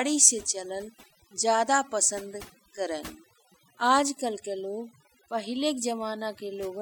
से चलल ज्यादा पसन्द करेले। आजकल के लोग पहिले के जमाना के लोगन